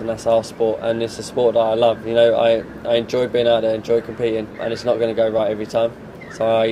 and that's our sport, and it's a sport that I love. You know, I, I enjoy being out there, enjoy competing, and it's not going to go right every time. So I